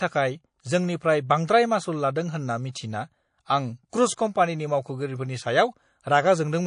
थाखाय जोंनिफ्राय बांद्राय मासुल लादों होन्ना मिन्थिना आं क्रुज कम्पानिनि मावख'गिरिफोरनि सायाव रागा जोंदोंमोन।